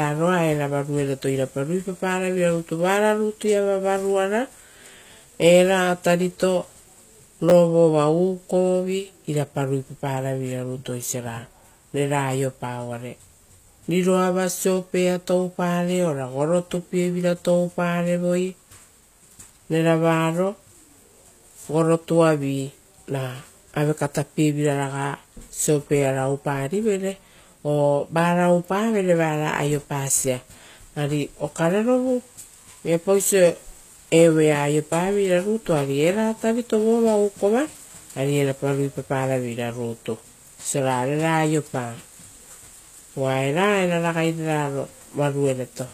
reraroa era varuereto irapa ruipaparaveira rutu. Vara rutuiava varuara era atarito rovova uukovi irapa ruiparaveira rutu oisiora rera aiopa uvare, riroava siopea toupare ora gorotupievira touparevoi. Reravaro gorotuavi ra avekatapievira raga sopeara oupa rivere or vara oupavere vara aiopasia ari okarerovu viapauso evoea aiopa veira rutu ari era atarito vova uukova ari erapa ruipaparaveira rutu osiora rera aiopa. Uva era era ragai reraro varuereto.